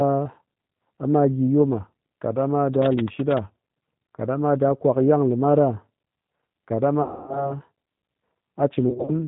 ha ma gyi yom ma, kat ha ma da lishitɗa, kat ha ma da kwakyang limar ra, kat ha ma chin wan